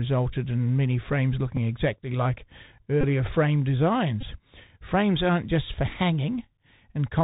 resulted in many frames looking exactly like earlier frame designs. Frames aren't just for hanging and